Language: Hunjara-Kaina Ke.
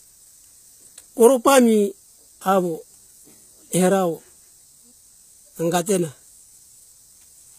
koropami awo erawo anga te ona